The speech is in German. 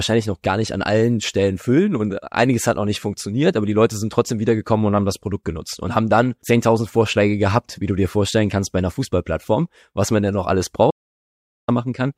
wahrscheinlich noch gar nicht an allen Stellen füllen und einiges hat noch nicht funktioniert, aber die Leute sind trotzdem wiedergekommen und haben das Produkt genutzt und haben dann 10.000 Vorschläge gehabt, wie du dir vorstellen kannst bei einer Fußballplattform, was man denn noch alles braucht machen kann.